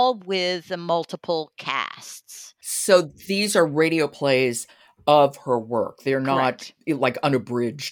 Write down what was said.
with the multiple casts. So these are radio plays of her work. They're Correct. not like unabridged